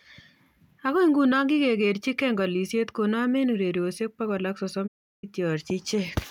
Agoi nguno kikogerchi Genk kolisiek konom eng ureriosyek bokol ak sosom kiitiorji ichek